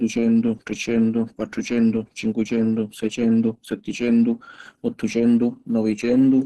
Ducentu, Tricentu, Quattrucentu, Cincucentu, Secentu, Setticentu, Ottuncentu, Novicentu,